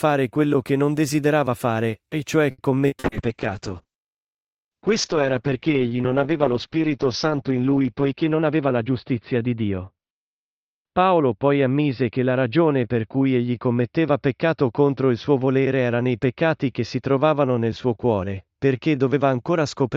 fare quello che non desiderava fare, e cioè commettere peccato. Questo era perché egli non aveva lo Spirito Santo in lui poiché non aveva la giustizia di Dio. Paolo poi ammise che la ragione per cui egli commetteva peccato contro il suo volere era nei peccati che si trovavano nel suo cuore, perché doveva ancora scoprire